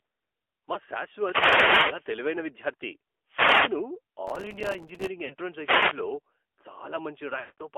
మా శాశ్వత్ చాలా తెలివైన విద్యార్థి! అతను ఆల్ ఇండియా ఇంజనీరింగ్ ఎంట్రన్స్ ఎగ్జామ్లో చాలా మంచి ర్యాంక్తో